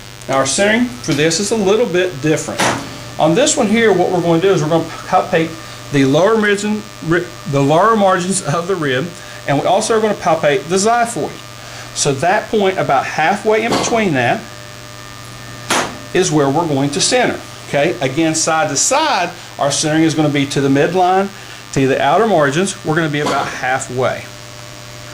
Now our centering for this is a little bit different. On this one here, what we're going to do is we're going to palpate the lower margin, the lower margins of the rib, and we also are going to palpate the xiphoid. So that point about halfway in between that is where we're going to center. Okay, again, side to side, our centering is going to be to the midline, to the outer margins. We're going to be about halfway.